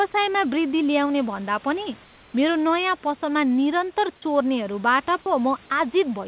व्यवसायमा वृद्धि ल्याउनेभन्दा पनि मेरो नयाँ पसलमा निरन्तर चोर्नेहरूबाट पो म आजित भइसकेको